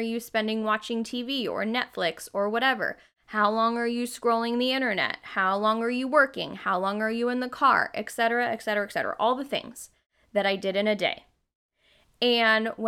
you spending watching TV or Netflix or whatever? How long are you scrolling the internet? How long are you working? How long are you in the car? Etc., etc., etc. All the things that I did in a day. And when